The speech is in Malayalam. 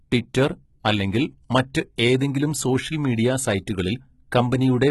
ട്വിറ്റർ, അല്ലെങ്കിൽ മറ്റ് ഏതെങ്കിലും സോഷ്യൽ മീഡിയ സൈറ്റുകളിൽ കമ്പനിയുടെ